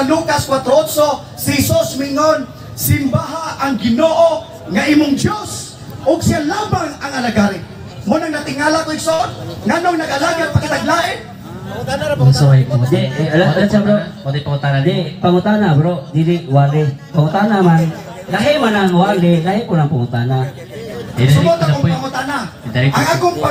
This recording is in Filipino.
Lucas 4:8 si Jesus mingon simbaha ang Ginoo nga imong Dios o siya labang ang alagari. Mo nang natingala ko igsoon, nganong nagalagay alaga pakitaglain, Masaway ko. Di, eh, ala, ala siya bro. Kundi pangutana Di, pangutana bro. Dili, wali. Pangutana man. Lahi man ang wali. Lahi ko ng pangutana. Eh, Sumot akong pangutana. Eh, ang akong